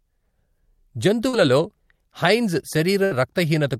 జంతువులలో, హైన్జ్ శరీర రక్తహీనతకు